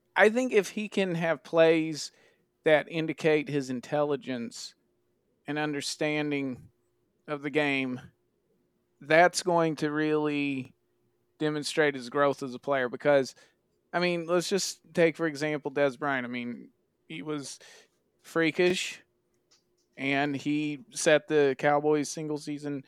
I think if he can have plays that indicate his intelligence and understanding of the game, that's going to really demonstrate his growth as a player. Because, I mean, let's just take, for example, Dez Bryant. I mean, he was freakish and he set the Cowboys single season